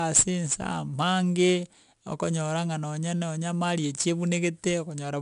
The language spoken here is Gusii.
ase ense amaange okonyora ng'a nonye nonya marriage ebunekete, ogonyora